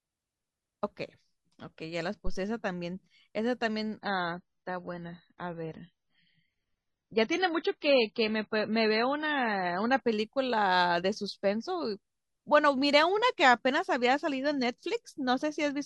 Ok. Ok, ya las puse. Esa también. Esa también ah, está buena. A ver. Ya tiene mucho que, que me, pe- me veo una, una película de suspenso. y- Bueno, miré una que apenas había salido en Netflix. No sé si has visto